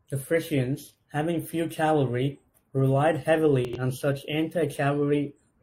The Frisians, having few cavalry, relied heavily on such anti-cavalry